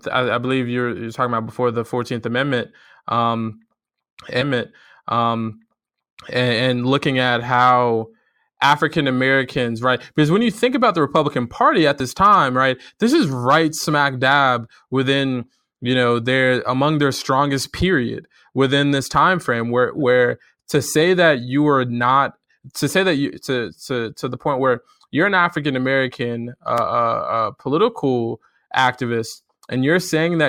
I, I, believe you're, you're talking about before the 14th Amendment um, and, and looking at how African Americans, right? Because when you think about the Republican Party at this time, right, this is right smack dab within you know their among their strongest period within this time frame where where to say that you are not to say that you to to to the point where you're an African American uh, uh, uh, political activist and you're saying that